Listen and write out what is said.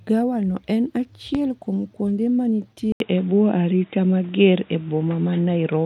magawa no en achiel kuom kuonde manitie e bwo arita mager e boma ma Nairobi